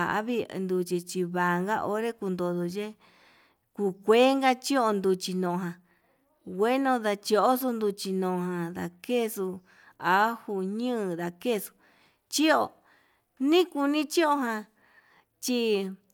vavii nduchi chinanka onrer kundudu ye'e kuu kuenka chio nduchi noján, ngueno ndachioxo nruchi niojan ndakexu ajo ñiun ndakexu chio nikuni chioján chi